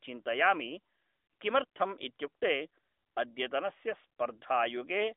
चिन्तयामि किमर्थम् इत्युक्ते अद्यतनस्य स्पर्धायुगे